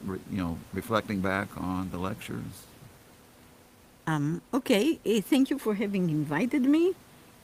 re, you know reflecting back on the lectures? Um, okay, eh, thank you for having invited me,